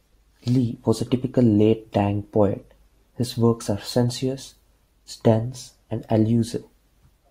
Li was a typical Late Tang poet: his works are sensuous, dense and allusive.